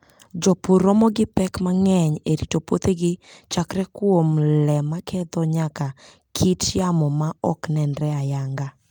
Jopur romo gi pek mang'eny e rito puothegi, chakre kuom le maketho nyaka kit yamo ma ok nenre ayanga.